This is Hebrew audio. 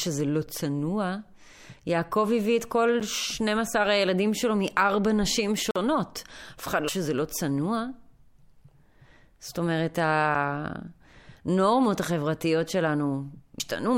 שזה לא צנוע. יעקב הביא את כל 12 הילדים שלו מארבע נשים שונות. אף אחד לא שזה לא צנוע. זאת אומרת, הנורמות החברתיות שלנו השתנו